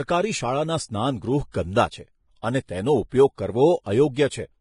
સરકારી શાળાના સ્નાનગૃહ ગંદા છે અને તેનો ઉપયોગ કરવો અયોગ્ય છે.